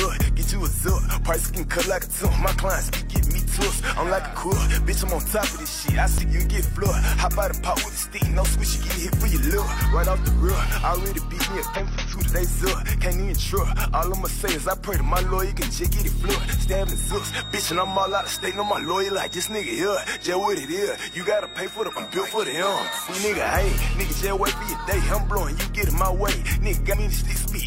Get you a zip. Price can cut like a tump. My clients be getting me tools. I'm like a quill. Bitch, I'm on top of this shit. I You can get floored. Hop out of pot with a stick. No switch, you get hit for your look. Right off the roof, I already be me a for two today's Zuck Can't even trust. All I'ma say is I pray to my lawyer, can just get it flood. Still having zucks, bitch, and I'm all out of state. No, my lawyer like this nigga here. Yeah, what it is. You gotta pay for the I'm built for the M. We nigga, hey, nigga, jail wait for your day. I'm blowing, you get in my way. Nigga many sticks, be